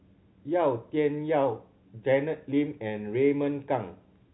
Yau Tian Yau Janet Lim and Raymond Kang